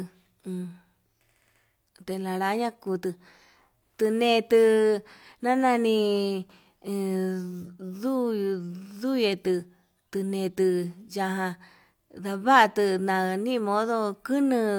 uun telaraña kutuu, tunetu nanani enduu nduyetu tunetu yaján ndavatu nanimodo kunuu